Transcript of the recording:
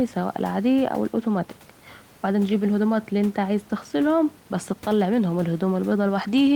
سواء العادي أو الاوتوماتيك ، بعدين تجيب الهدومات الي أنت عايز تغسلهم ، بس تطلع منهم الهدوم البيضاء لوحدها